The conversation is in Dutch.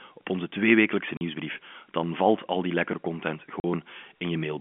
op onze tweewekelijkse nieuwsbrief. Dan valt al die lekkere content gewoon in je